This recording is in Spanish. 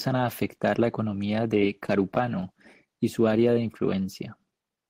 a afectar la economía de Carúpano y su área de influencia.